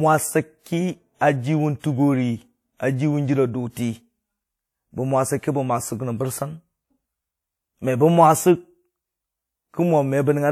mwa sək ki a jɨwʊn tʊgori a jiwʊng jɨra duute bə mwa sək ki bə mwa nən bərsan, mə bə mwa sək kə mu mebə nəngnga